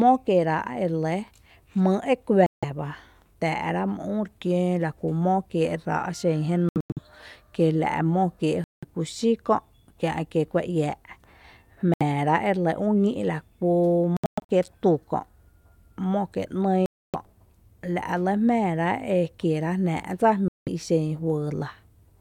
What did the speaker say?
mó kieeráa' ere lé jmýy' ekuⱥⱥ bá, tⱥ'rá' mý üü re kiǿǿ laku mó kiee' ráa' ixen jenuu, kiela' mó kie' kuxí kö' kiä' ekiee' kuⱥ iⱥⱥ' jmⱥⱥrá' ere lɇ üñí' lakú xen mó kiée' tu kö', mó kiee' 'nÿÿ' kö' la' re lɇ jmⱥⱥrá' jná' dsa jmíi ixen juyy lⱥ.